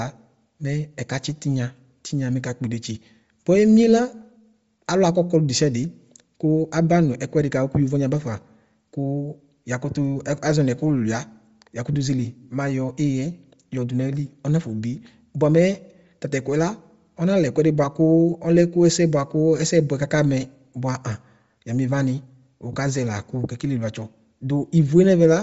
la, me ekatsi tinya me eka kpidetsi. Buaemiela, alɔakɔ kɔludesiade tuu abanu ekuedi kawu ku yovoani abafa ku yakutu a aʒɔɛ nɛkululuia, yakutu ʒele, mayɔ eɣe yɔdu naili ɔnafobi; buamɛ tatɛkuɛ la, ɔnalɛkuɛdi buakuu olɛkuesɛ buaku ɛsɛbuɛ kakaame bua, aŋ yamiwani ukazela kuukekele vlatsɔ; du ivue neme la